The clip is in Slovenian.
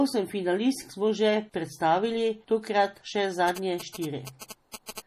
Osem finalistk smo že predstavili, tokrat še zadnje štiri.